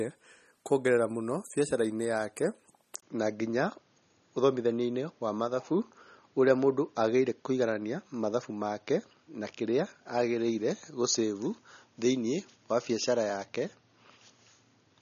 kuongerera mũno biacara-inĩ yake, na nginya gũthomithania-inĩ wa mathabu, ũrĩa mũndũ agĩrĩire kũiganania mathabu make na kĩrĩa agĩrĩire gũ save thĩiniĩ wa biacara yake.